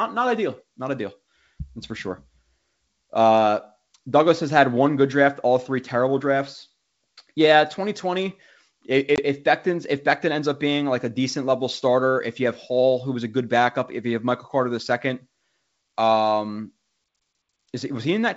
Not not ideal. Not ideal. That's for sure. Uh, Douglas has had one good draft, all three terrible drafts. Yeah, 2020. If Becton's if Becton ends up being like a decent level starter, if you have Hall, who was a good backup, if you have Michael Carter the second, um, is it was he in that